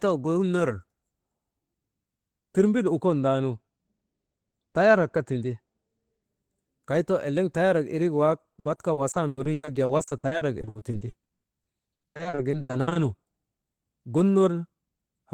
too gun ner tirmbil okondaanu tayaarak kaa tindi kay too eleŋ tayaarak irik wak bat kaa wasaanderi yak jaa wasa tayaarak irgu tindi tayaaragin danaanu gun ner